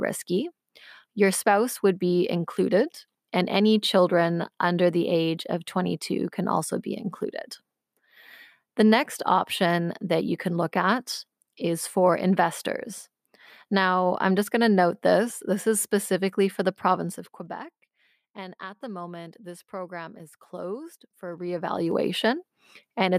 risky. Your spouse would be included, and any children under the age of 22 can also be included. The next option that you can look at is for investors. Now, I'm just going to note this. This is specifically for the province of Quebec. And at the moment, this program is closed for reevaluation, and